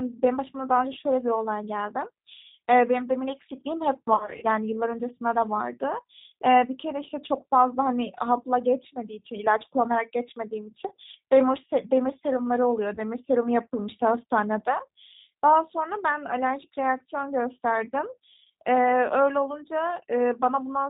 ben benim başıma daha önce şöyle bir olay geldi. Ee, benim demir eksikliğim hep var. Yani yıllar öncesinde de vardı. Ee, bir kere işte çok fazla hani hapla geçmediği için, ilaç kullanarak geçmediğim için demir, se- demir serumları oluyor. Demir serumu yapılmıştı hastanede. Daha sonra ben alerjik reaksiyon gösterdim. Ee, öyle olunca e, bana bundan